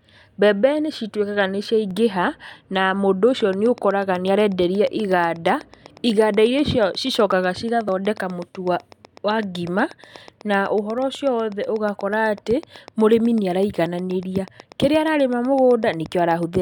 mbembe nĩcitwĩkaga nĩciangĩha, na mũndú ũcio nĩũkoraga nĩarenderia iganda, iganda iria ciao cicokaga igathondeka mũtu wa wa ngima, na úhoro ũcio wothe ũgakora atĩ, mũrĩmi nĩaraigananĩria, kĩrĩa ararĩma mũgũnda nĩkĩo arahũthíra